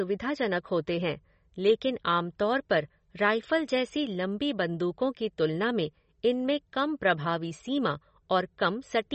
सुविधाजनक होते हैं, लेकिन आम तौर पर राइफ़ल जैसी लंबी बंदूकों की तुलना में इनमें कम प्रभावी सीमा और कम